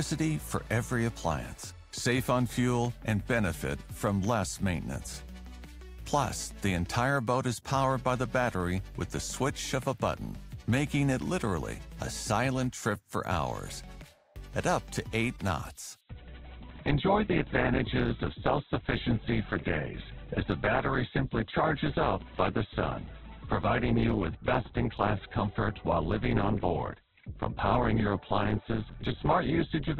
for every appliance save on fuel, and benefit from less maintenance. Plus, the entire boat is powered by the battery with the switch of a button, making it literally a silent trip for hours, at up to 8 knots. Enjoy the advantages of self-sufficiency for days, as the battery simply charges up by the sun, providing you with best-in-class comfort while living on board. From powering your appliances to smart usage of